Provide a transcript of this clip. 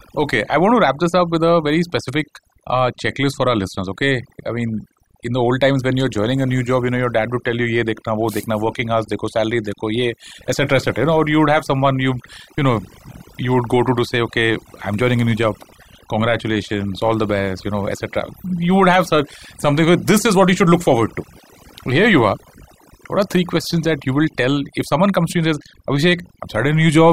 Okay. I want to wrap this up with a very specific uh, checklist for our listeners. Okay. I mean, in the old times when you're joining a new job, you know, your dad would tell you, ye dekna, wo dekna, working hours, dekho salary, dekho ye, etc., etc. You know, or you would have someone you, you know, you would go to to say, okay, I'm joining a new job congratulations, all the best, you know, etc. You would have something with this is what you should look forward to. Well, here you are. What are three questions that you will tell if someone comes to you and says, Abhishek, I'm starting a new job,